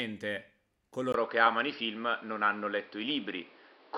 Solitamente coloro che amano i film non hanno letto i libri,